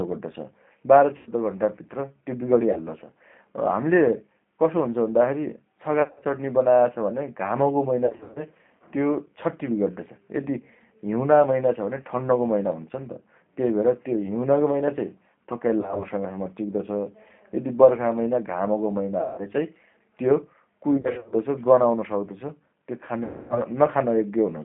पड्डो छ । बाह्र घण्टा भित्र त्यो बिगणी हाल्लो छ । हाम्ले कसो हुन्छ भन्दा खेरी छकाल चटनी बनाया छ भने घामको मैना छ भने त्यो छट्टि बिगड्डो छ । यदि हिउना मैना छ भने ठन्नको मैना हुन्छन त् । तेइ भएर हिउनको मैना चाइ थोक्काइ लामो समयसम्म टिक्द छ । यदि बर्खा मैना घामको मैना चाइ त्यो कुइन सक्दोछ । गनआउन सक्दो छ । त्यो खान नखान योग्य हुनोछ